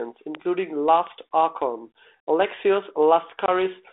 including the other "archon", Alexios Laskaris